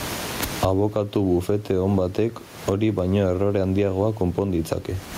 Abokatu bufete on batek hori baino errore handiagoak konpon ditzake.